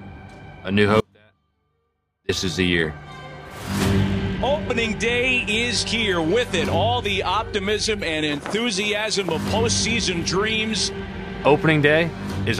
a new hope this is the year Opening day is here with it. All the optimism and enthusiasm of postseason dreams. Opening day is